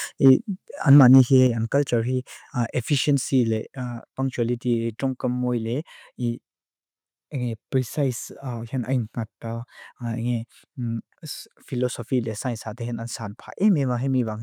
An maani hi, an kaltsar hi, efficiency le, punctuality le, tʃongkam mui le, ngi precise hien aingat ta, ngi philosophy le, science hati hien an saanpa. E miwa he miwa,